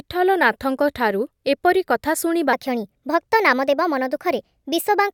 ବିଠଲନାଥଙ୍କ ଠାରୁ ଏପରି କଥା ଶୁଣିବାକ୍ଷଣି ଭକ୍ତ ନାମଦେବ ମନଦୁଃଖରେ ବିସୋବାଙ୍କୁ